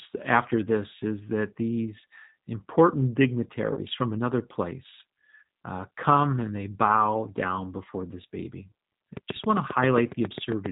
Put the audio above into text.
after this is that these important dignitaries from another place uh, come and they bow down before this baby. I just want to highlight the absurdity